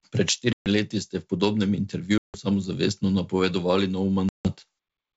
Pred štirimi leti ste v podobnem intervjuju samozavestno napovedovali nov mandat.